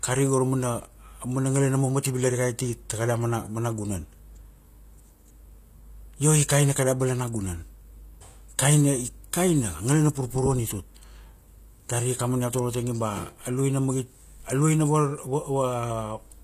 kari go ra mana, amana ngalana mamat i vila rikai ati ta kada mana, mana gunan. Io i kaina kada balanagunan. Kain, kaina. Ngal na purpuruan i tut. Dari kamana iau tar tatike ba, a luaina magit, a luaina var, var,